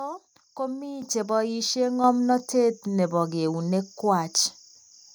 komii che boishe ng'omnated nebo keunekwaj.